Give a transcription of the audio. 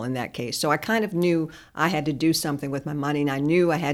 in that case. So I kind of knew I had to do something with my money, and I knew I had